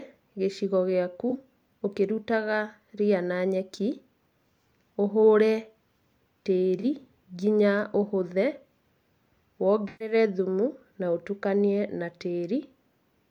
gĩcigo gĩaku ũkĩrutaga ria na nyeki, ũhũre tĩĩri nginya ũhũthe, wongerere thumu na ũtukanie na tĩĩri,